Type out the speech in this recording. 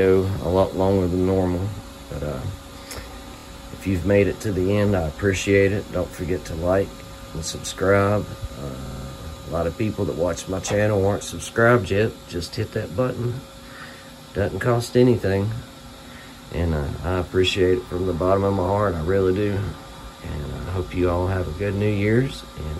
a lot longer than normal, but uh, if you've made it to the end, I appreciate it. Don't forget to like and subscribe. Uh, a lot of people that watch my channel aren't subscribed yet. Just hit that button. Doesn't cost anything. And uh, I appreciate it from the bottom of my heart. I really do. And I hope you all have a good New Year's. And